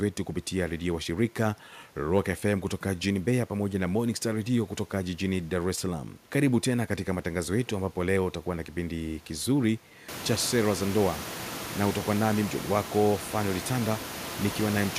yetu kupitia redio washirika rock fm kutoka jijini beya pamoja na morning star redio kutoka jijini dar es salaam karibu tena katika matangazo yetu ambapo leo utakuwa na kipindi kizuri cha sera za ndoa na utakuwa nami mjoli wako fanolitanda nikiwa naye